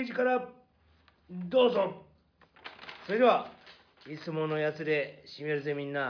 ージからどうぞそれではいつものやつで締めるぜみん